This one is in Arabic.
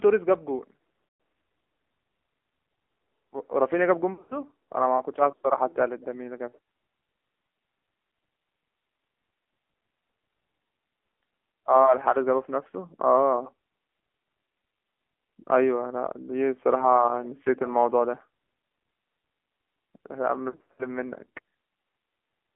توريس جاب جون و- ورافينيا جاب جون برضو انا ما كنتش عارف الصراحة التالت ده مين اللي جاب اه الحارس جابه في نفسه اه ايوه لا دي صراحة نسيت الموضوع ده لا بنتعلم منك